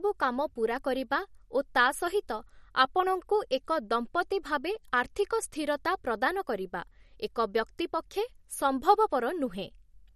କାମ ପୁରା କରିବା ଓ ତା' ସହିତ ଆପଣଙ୍କୁ ଏକ ଦମ୍ପତି ଭାବେ ଆର୍ଥିକ ସ୍ଥିରତା ପ୍ରଦାନ କରିବା, ଏକ ବ୍ୟକ୍ତି ପକ୍ଷେ ସମ୍ଭବପର ନୁହେଁ ।